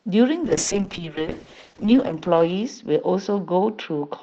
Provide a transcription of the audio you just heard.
during the same period new employees will also go through